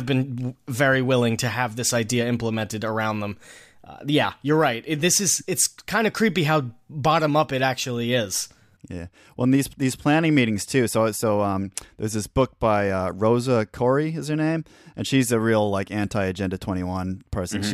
been very willing to have this idea implemented around them. Uh, yeah, you're right. It, this is it's kind of creepy how bottom up it actually is. Yeah. Well, these these planning meetings too. So so um, there's this book by uh, Rosa Koire is her name, and she's a real like anti Agenda 21 person. Mm-hmm.